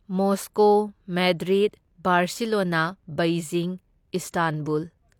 Moscow, Madrid, Barcelona, Beijing, Istanbul